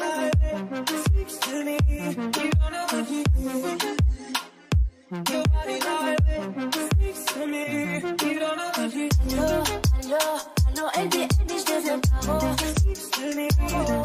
language speaks to me, you don't know what you do. Your body language speaks to me, you don't know what you do. Yo, yo, I know every, every, every, every, every, every, every,